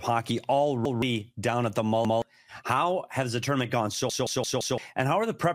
hockey already down at the Mullet. How has the tournament gone so far, and how are the